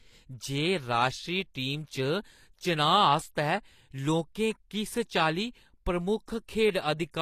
जे राश्ट्री टीम च चुनाऽ आस्तै लोकें किस चाल्ली प्रमुख खेढ़